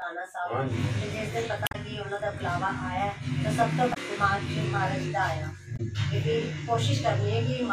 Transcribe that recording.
ਸਾਹਿਬ ਤੇ ਜਿਸ ਦਿਨ ਪਤਾ ਕਿ ਉਹਨਾਂ ਦਾ ਬੁਲਾਵਾ ਆਇਆ ਤਾਂ ਸਭ ਤੋਂ ਦਿਮਾਗ 'ਚ ਮਹਾਰਾਜ ਦਾ ਆਇਆ ਕਿ ਕੋਸ਼ਿਸ਼ ਕਰਨੀ ਹੈ ਕਿ